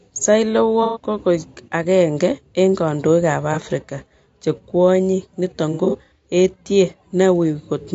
Sahle-Work ko koit ko aenge en Kondoig ap Africa che kwonyik, niton ko etiet ne ui kot